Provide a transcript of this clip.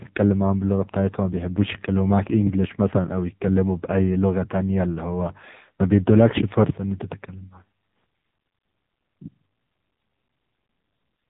تتكلم معاهم باللغة بتاعتهم ما بيحبوش يتكلموا معاك انجليش مثلا او يتكلموا باي لغة تانية اللي هو ما بيدولكش فرصة ان انت تتكلم معاهم